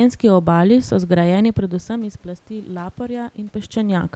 slovenski obali so zgrajeni predvsem iz plasti laporja in peščenjaka.